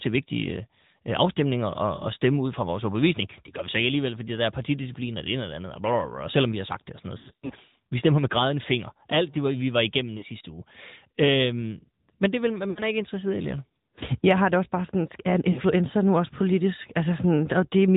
til vigtige øh, afstemninger og, og stemme ud fra vores overbevisning. Det gør vi så ikke alligevel, fordi der er partidisciplin og det ene og det andet, og blablabla, selvom vi har sagt det og sådan noget, så stemmer vi stemmer med grædende finger. Alt det, vi var igennem sidste uge. Øh, men det vil, er ikke interesseret i, Lerne. Jeg har det også bare sådan, er en influencer nu også politisk? Altså sådan, og det er